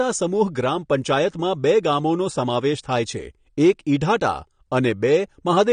સમૂહ ગામ પંચાયતમાં બે ગામોનો સમાવેશ થાય છે એક ઇઢાટા અને બે